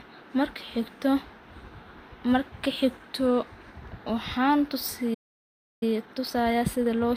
narka xigto waxaan tusaaya sida loo